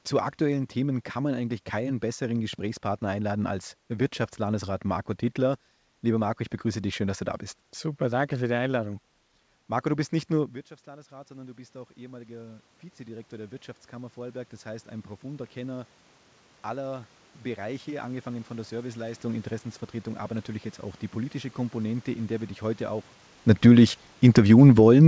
zu aktuellen Themen kann man eigentlich keinen besseren Gesprächspartner einladen als Wirtschaftslandesrat Marco Dittler. Lieber Marco, ich begrüße dich, schön, dass du da bist. Super, danke für die Einladung. Marco, du bist nicht nur Wirtschaftslandesrat, sondern du bist auch ehemaliger Vizedirektor der Wirtschaftskammer Vorarlberg, das heißt ein profunder Kenner aller Bereiche, angefangen von der Serviceleistung, Interessensvertretung, aber natürlich jetzt auch die politische Komponente, in der wir dich heute auch natürlich interviewen wollen,